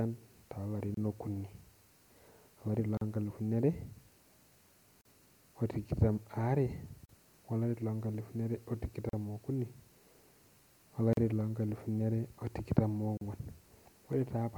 too larin okun, olari loo nkalifuni are, otikitam aare, olari loo nkalifuni are otikitam oo kuni, olari loo nkalifuni are otikitam ong'uan. Ore taa apa